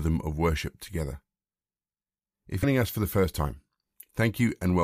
rhythm of worship together. If joining us for the first time, thank you and